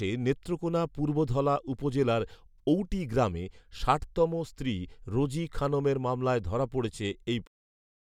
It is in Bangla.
নেত্রকোনা পূর্বধলা উপজেলার ঔটি গ্রামে ষাটতম স্ত্রী রোজি খানমের মামলায় ধরা পড়েছে এই